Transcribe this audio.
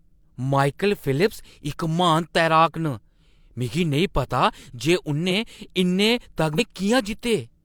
Michael Phelps इक म्हान तैराक न। मिगी नेईं पता जे उʼनें इन्ने तगमे किʼयां जित्ते!